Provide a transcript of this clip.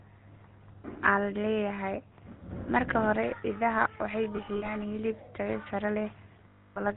aan leeyahay. Marka hore idaha waxay bixiyaan hilib tayo sare leh laga